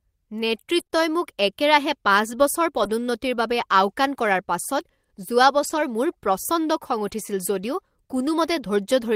নেতৃত্বই মোক একেৰাহে পাঁচ বছৰ পদোন্নতিৰ বাবে আওকাণ কৰাৰ পাছত যোৱা বছৰ মোৰ প্ৰচণ্ড খং উঠিছিল যদিও কোনোমতে ধৈৰ্য ধৰি